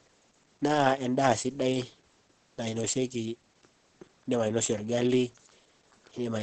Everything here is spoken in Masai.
naa endaa sidai, nindim ainosie orgali, nindim